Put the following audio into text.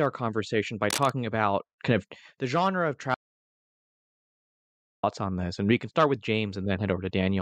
our conversation by talking about kind of the genre of travel thoughts on this. And we can start with James and then head over to Daniel.